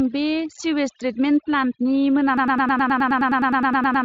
बे sewage treatment प्लान्टनि मोनामनायखौ